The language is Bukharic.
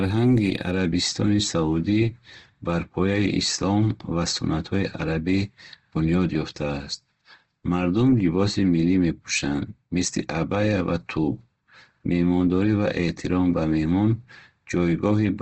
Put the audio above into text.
Фарҳанги Арабистони Саудӣ бар пояи ислом ва суннатҳои арабӣ бунёд ёфтааст. Мардум либоси миллӣ мепӯшанд, мисли абая ва туб. Меҳмондорӣ ва эҳтиром ба меҳмон ҷойгоҳи